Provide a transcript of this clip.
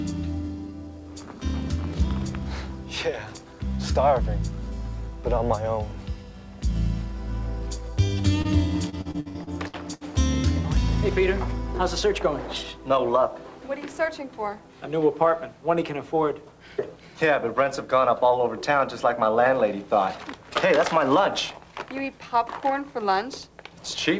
Yeah, starving, but on my own. Hey, Peter. How's the search going? No luck. What are you searching for? A new apartment, one he can afford. Yeah, but rents have gone up all over town, just like my landlady thought. Hey, that's my lunch. You eat popcorn for lunch? It's cheap.